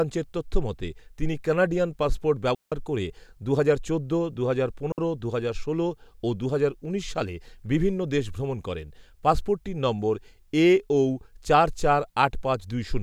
ব্রাঞ্চের তথ্যমতে, তিনি কানাডিয়ান পাসপোর্ট ব্যবহার করে দুহাজার চোদ্দ, দুহাজার পনেরো, দুহাজার ষোল ও দুহাজার উনিশ সালে বিভিন্ন দেশ ভ্রমণ করেন। পাসপোর্টটির নম্বর এ ঐ চার চার আট পাঁচ দুই শূন্য